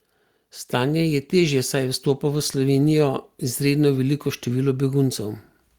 Stanje je težje, saj vstopa v Slovenijo izredno veliko število beguncev.